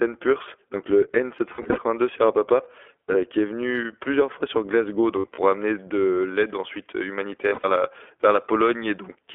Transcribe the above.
Purse, donc le N782 Sierra Papa, euh, qui est venu plusieurs fois sur Glasgow, donc pour amener de l'aide ensuite humanitaire vers la, vers la Pologne et donc qui